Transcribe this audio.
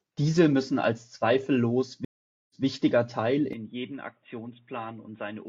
Diese müssen als zweifellos wichtiger Teil in jeden Aktionsplan und seine